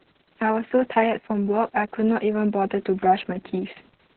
I was so tired from work I could not even bother to brush my teeth